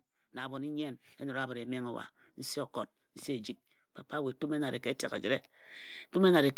na abhon-i-nnyen e nara bit e menghe wa. Nse okot Nse ejik, papa we tum enare ka etek ejire. Etek